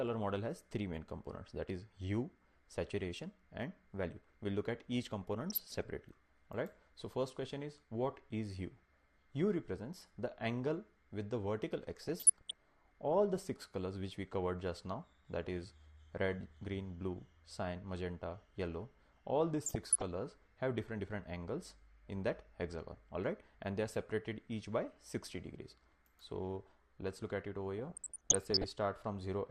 color model has three main components that is hue, saturation and value. We'll look at each components separately. Alright, so first question is what is hue? Hue represents the angle with the vertical axis all the six colors which we covered just now that is red green blue cyan magenta yellow all these six colors have different different angles in that hexagon all right and they are separated each by 60 degrees so let's look at it over here let's say we start from 0